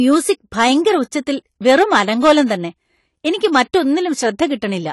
Music ഭയങ്കര ഉച്ചത്തിൽ വെറും അലങ്കോലം തന്നെ. എനിക്ക് മറ്റൊന്നിലും ശ്രദ്ധ കിട്ടണില്ല .